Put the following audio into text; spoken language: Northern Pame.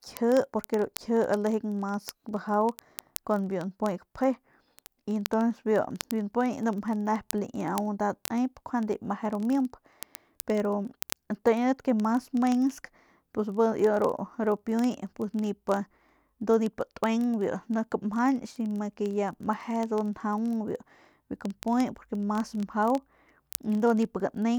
jie lejeng mas bajau kun biu npuy gapje y ntuns biu npuy ni meje nep laiau nda nep n ep njuande meje ru mimp pero teedat que mas mensk pus ru piuy ndu nip tueng dimiut nik mjanch si me que ya njaung biu kampuy ni mas mjau ni nip ganeng